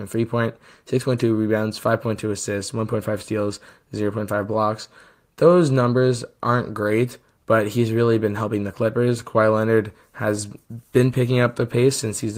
three point, 6.2 rebounds, 5.2 assists, 1.5 steals, 0.5 blocks. Those numbers aren't great, but he's really been helping the Clippers. Kawhi Leonard has been picking up the pace since he's